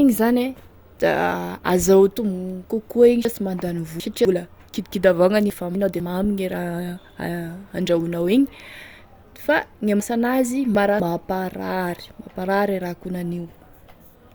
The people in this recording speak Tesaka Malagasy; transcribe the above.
zany e da hazahoa tombony kokoa satria sy mandany vola, kidikidy avao gn'aninao defa mamy e raha handrahoagny igny, fa gne maharasy an'azy mamparary, mamparary e raha akonan'io.